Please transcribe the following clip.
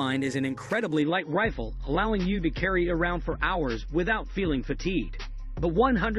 is an incredibly light rifle, allowing you to carry it around for hours without feeling fatigued. The